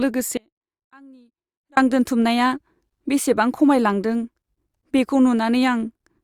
लोगोसे रां दोनथुमनाया बेसेबां खमायलांदों, बेखौ नुनानै आं